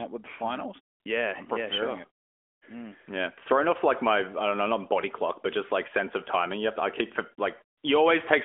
up with the mm-hmm. finals. Yeah, I'm preferring yeah, sure. it. Mm. Yeah, it's thrown off like my I don't know, not body clock, but just like sense of timing. You have to I keep like you always takes